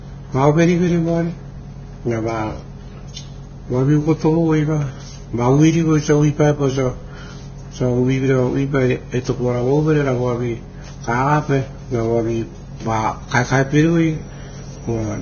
overivere, ra voavi uko tovoue na vavi uvuirivere oisio osia uvuipaepao osio osia uvuvira, ra petopao avauvere ra voavi kavape ra va kaekaepierivoi, uva